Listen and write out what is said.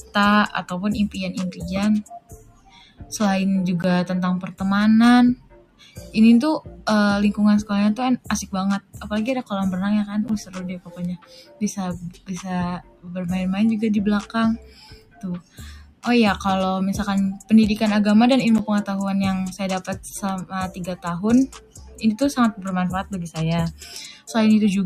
cerita ataupun impian-impian selain juga tentang pertemanan ini tuh uh, lingkungan sekolahnya tuh asik banget apalagi ada kolam renang ya kan uh seru deh pokoknya bisa bisa bermain-main juga di belakang tuh Oh ya kalau misalkan pendidikan agama dan ilmu pengetahuan yang saya dapat selama tiga tahun, ini tuh sangat bermanfaat bagi saya. Selain itu